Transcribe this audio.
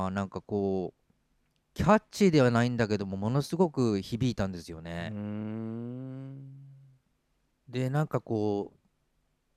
なんかこうキャッチーではないんだけどもものすごく響いたんですよね。でなんかこう